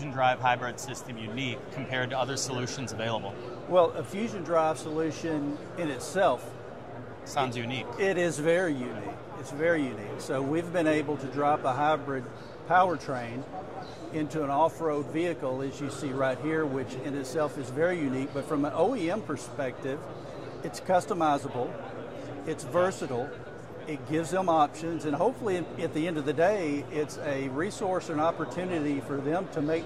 Drive hybrid system unique compared to other solutions available? Well, a Fusion Drive solution in itself sounds it, unique. It is very unique. It's very unique. So, we've been able to drop a hybrid powertrain into an off-road vehicle, as you see right here, which in itself is very unique. But from an OEM perspective, it's customizable, it's versatile, it gives them options, and hopefully at the end of the day, it's a resource and opportunity for them to make